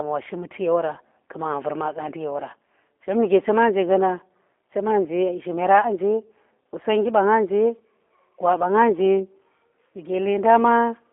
wa shi muti yewora, chem nu ge chema nje gaana chema nje zhimera aa nje qusongnggi banga nje, gwa banga nje nuge lenda ma